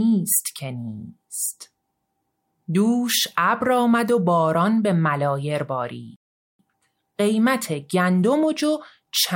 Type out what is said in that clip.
نیست که نیست دوش ابر آمد و باران به ملایر بارید قیمت گندم و جو